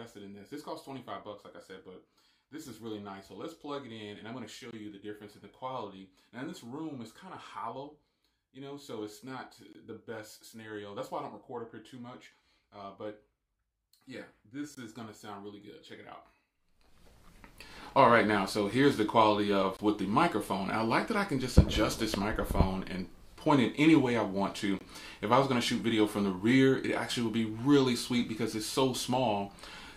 invested in this. This costs 25 bucks, like I said, but this is really nice. So let's plug it in and I'm gonna show you the difference in the quality. Now this room is kind of hollow you know, so it's not the best scenario. That's why I don't record up here too much. Uh, but yeah, this is gonna sound really good. Check it out. All right now, so here's the quality of with the microphone. I like that I can just adjust this microphone and point it any way I want to. If I was gonna shoot video from the rear, it actually would be really sweet because it's so small.